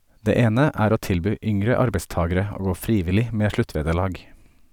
Det ene er å tilby yngre arbeidstagere å gå frivillig med sluttvederlag.